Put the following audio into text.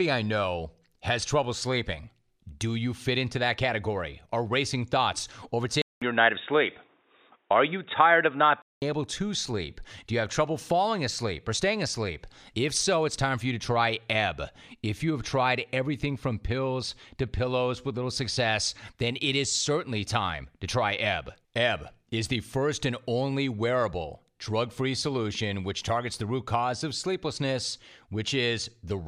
I know has trouble sleeping. Do you fit into that category? Are racing thoughts overtaking your night of sleep? Are you tired of not being able to sleep? Do you have trouble falling asleep or staying asleep? If so, it's time for you to try Ebb. If you have tried everything from pills to pillows with little success, then it is certainly time to try Ebb. Ebb is the first and only wearable drug free solution which targets the root cause of sleeplessness, which is the